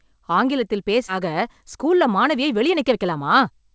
ஆங்கிலத்தில் பேச ஸ்கூல்ல மாணவியை வெளிய நிக்க வெக்கலாமா?